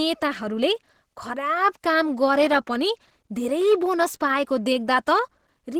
नेताहरूले खराब काम मात्र गरेर पनि धेरै बोनस पाएको देख्दा त